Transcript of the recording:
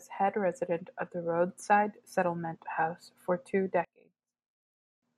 head resident of the Roadside Settlement House for two decades.